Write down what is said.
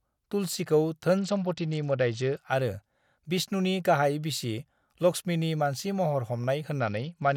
तुलसीखौ धोन सम्फथिनि मोदायजो आरो विष्णुनि गाहाइ बिसि लक्ष्मीनि मानसि महर हमनाय होननानै